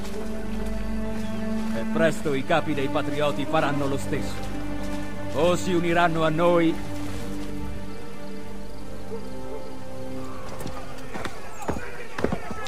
E presto i capi dei patrioti faranno lo stesso. O si uniranno a noi